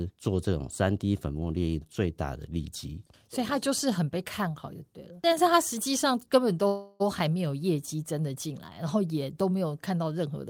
做这种三 D 粉末列印最大的利基。所以他就是很被。看好就对了，但是它实际上根本都还没有业绩真的进来，然后也都没有看到任何的